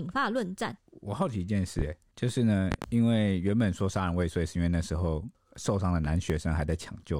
发论战。我好奇一件事，哎，就是呢，因为原本说杀人未遂，是因为那时候受伤的男学生还在抢救